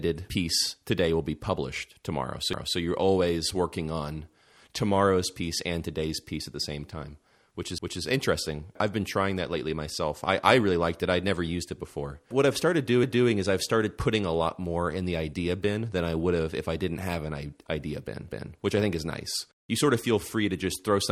edited piece today will be published tomorrow. So you're always working on tomorrow's piece and today's piece at the same time which is interesting. I've been trying that lately myself. I, I really liked it. I'd never used it before. What I've started doing is I've started putting a lot more in the idea bin than I would have if I didn't have an idea bin, which I think is nice. You sort of feel free to just throw